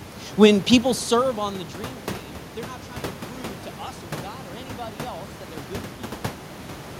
When people serve on the dream team, they're not trying to prove to us or to God or anybody else that they're good people.